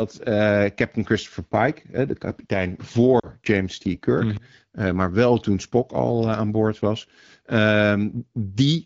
eh, Captain Christopher Pike, de kapitein voor James T. Kirk, mhm. eh, maar wel toen Spock al aan boord was, ehm, die